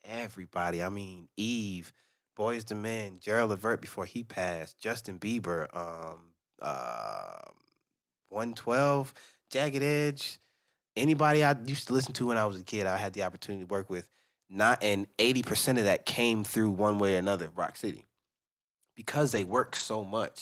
everybody. I mean, Eve, Boyz II Men, Gerald Levert before he passed, Justin Bieber, um, uh, 112, Jagged Edge. Anybody I used to listen to when I was a kid, I had the opportunity to work with. Not and 80% of that came through one way or another, Rock City because they work so much